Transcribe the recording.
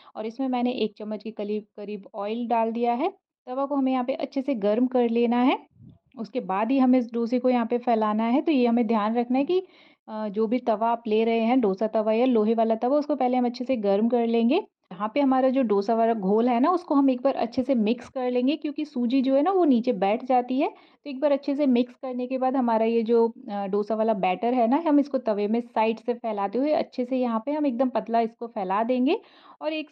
और इसमें मैंने एक चम्मच के करीब करीब ऑयल डाल दिया है तवा को हमें यहाँ पर अच्छे से गर्म कर लेना है उसके बाद ही हमें इस डोसे को यहाँ पर फैलाना है तो ये हमें ध्यान रखना है कि जो भी तवा आप ले रहे हैं डोसा तवा या लोहे वाला तवा उसको पहले हम अच्छे से गर्म कर लेंगे यहाँ पे हमारा जो डोसा वाला घोल है ना उसको हम एक बार अच्छे से मिक्स कर लेंगे क्योंकि सूजी जो है ना वो नीचे बैठ जाती है तो एक बार अच्छे से मिक्स करने के बाद हमारा ये जो डोसा वाला बैटर है ना हम इसको तवे में साइड से फैलाते हुए अच्छे से यहाँ पे हम एकदम पतला इसको फैला देंगे और एक